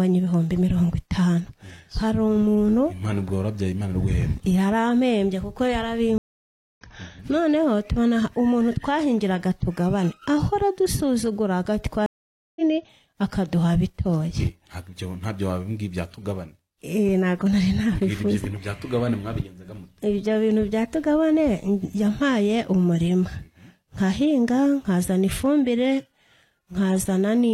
tubonye ibihumbi mirongo itanu hari umuntu imana ubwo warabyaye imana urwenya yarampembye kuko yarabimbwiraga noneho tubona umuntu twahingiraga tugabane ahora dusuzugura agatwara ibinini akaduha bitoya eh, ntabyo wabibwiye byatugabane eh, ntabwo nari nabifuza ibyo byatugabane mwabigenzaga muto ibyo bintu byatugabane yampaye umurima mhm. nkahinga nkazana ifumbire nkazana